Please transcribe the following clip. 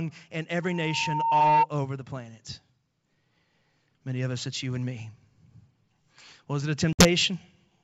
and every nation all over the planet. Many of us, it's you and me. Was it a temptation